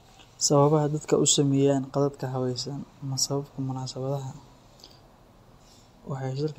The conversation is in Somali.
Sababaha dadka u sameeyaan qadadka habaysan ama safafka munaasabadaha waxay salka